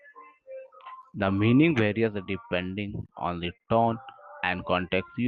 The meaning varies depending on the tone and context